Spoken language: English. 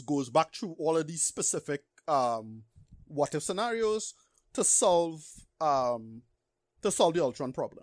goes back through all of these specific um what if scenarios to solve um to solve the Ultron problem